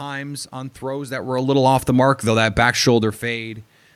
times on throws that were a little off the mark, though that back shoulder fade